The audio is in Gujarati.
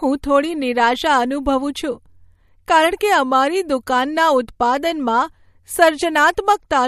હું થોડી નિરાશા અનુભવું છું કારણ કે અમારી દુકાનના ઉત્પાદનમાં સર્જનાત્મકતાનો